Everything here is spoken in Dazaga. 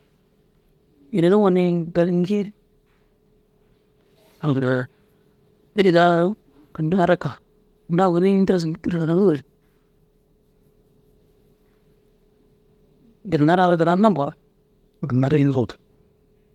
Ininuŋoo ni ginna ara ka tinda ogoni ini tira zundu tidir ginnar agu duro na bûur ginnar ini zuntu